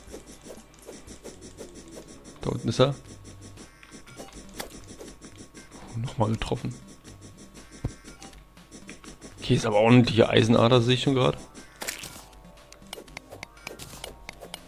Da unten ist er. Nochmal getroffen. Hier ist aber ordentliche Eisenader, sehe ich schon gerade.